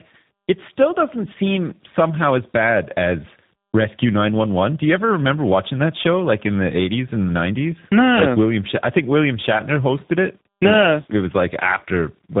it still doesn't seem somehow as bad as Rescue 911. Do you ever remember watching that show like in the 80s and the 90s? No. Like William Sh- I think William Shatner hosted it. no. it was like after